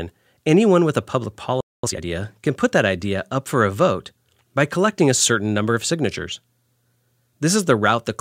Anyone with a public policy idea can put that idea up for a vote by collecting a certain number of signatures. This is the route the